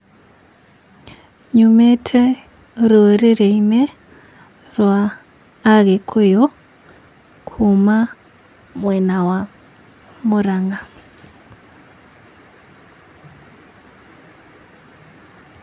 Nyumĩte rũrĩrĩ-inĩ rwa Agĩkuyu, kuma mwena wa Mũrang'a.